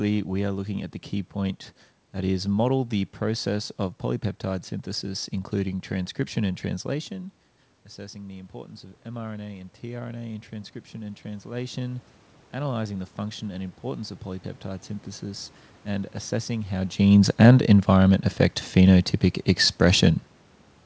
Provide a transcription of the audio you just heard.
we are looking at the key point that is, model the process of polypeptide synthesis, including transcription and translation, assessing the importance of mRNA and tRNA in transcription and translation, analyzing the function and importance of polypeptide synthesis, and assessing how genes and environment affect phenotypic expression.